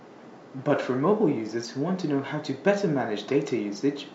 but for mobile users who want to know how to better manage data usage